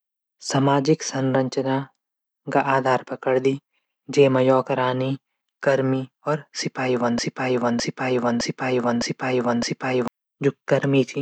सामाजिक संरचना आधार पर करदिन। जैम यू अकरानी, कर्मी और सिपाही हूंदा। जू कर्मी च